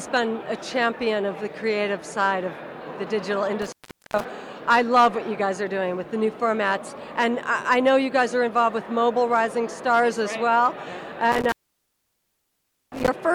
been a champion of the creative side of the digital industry. I love what you guys are doing with the new formats. And I, I know you guys are involved with Mobile Rising Stars as well. And your first